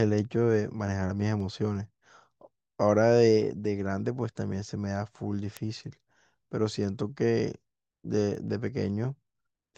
el hecho de manejar mis emociones. Ahora de, de grande, pues también se me da full difícil, pero siento que de, de pequeño